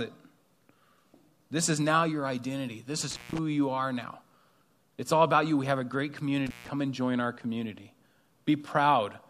This is now your identity. This is who you are now. It's all about you. We have a great community. Come and join our community. Be proud